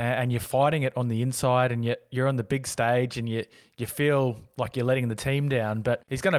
And you're fighting it on the inside, and yet you're on the big stage, and you you feel like you're letting the team down. But he's going to